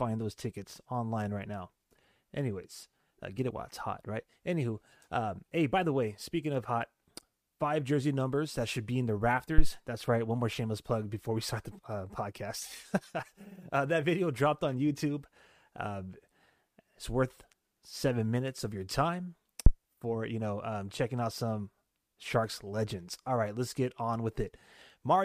find those tickets online right now. Anyways, uh, get it while it's hot, right? Anywho, um, hey, by the way, speaking of hot, five jersey numbers that should be in the rafters. That's right. One more shameless plug before we start the uh, podcast. uh, that video dropped on YouTube. Um, it's worth seven minutes of your time for you know um, checking out some Sharks legends. All right, let's get on with it. Mario